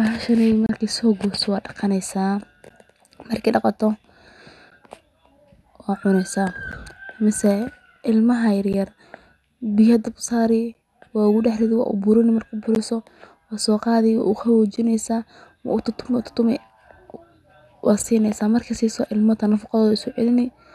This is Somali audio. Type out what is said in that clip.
Bahashan marka lasoo gooyo waa ladaqaa, marka ladaqo waa lacunaa, ilmaha yar waa loo burburina waa lasiina.